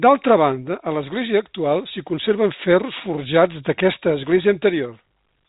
D'altra banda, a l'església actual s'hi conserven ferros forjats d'aquesta església anterior.